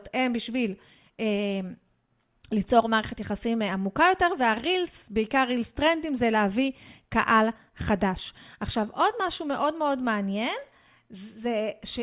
הם בשביל... ליצור מערכת יחסים אה, עמוקה יותר, והרילס, בעיקר רילס טרנדים, זה להביא קהל חדש. עכשיו, עוד משהו מאוד מאוד מעניין, זה